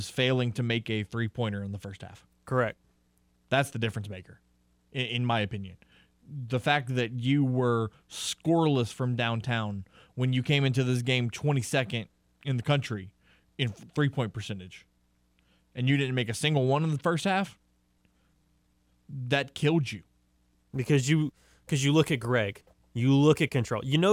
failing to make a three pointer in the first half. Correct. That's the difference maker, in, in, my opinion. The fact that you were scoreless from downtown when you came into this game 22nd in the country in three point percentage, and you didn't make a single one in the first half, that killed you. Because you because you look at Greg you look at Kentrell. You know